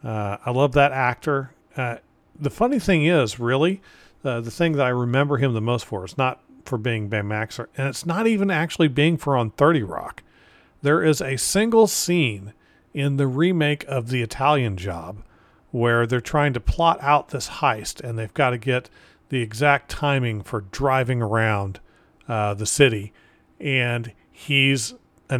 uh, I love that actor. Uh, the funny thing is, really, the thing that I remember him the most for is not for being Baymax, or, and it's not even actually being for on 30 Rock. There is a single scene in the remake of The Italian Job, where they're trying to plot out this heist and they've got to get the exact timing for driving around uh, the city. And he's an